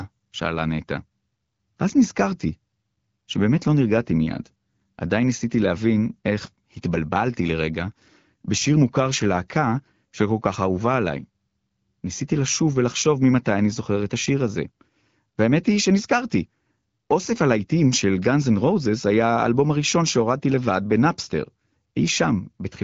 שאלה נטע. ואז נזכרתי, שבאמת לא נרגעתי מיד. עדיין ניסיתי להבין איך התבלבלתי לרגע בשיר מוכר של להקה שכל כך אהובה עליי. ניסיתי לשוב ולחשוב ממתי אני זוכר את השיר הזה. והאמת היא שנזכרתי. אוסף הלהיטים של גאנז אנד רוזס היה האלבום הראשון שהורדתי לבד בנאפסטר, אי שם, בתחילת